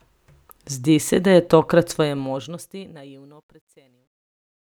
Zdi se, da je tokrat svoje možnosti naivno precenil.